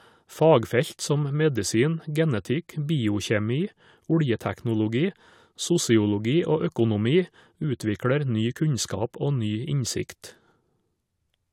Fagfelt som medisin, genetikk, biokjemi, oljeteknologi, sosiologi og økonomi utvikler ny kunnskap og ny innsikt.